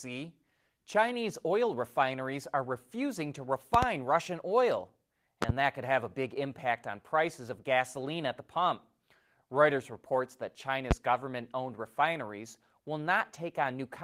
see Chinese oil refineries are refusing to refine Russian oil, and that could have a big impact on prices of gasoline at the pump. Reuters reports that China's government owned refineries will not take on new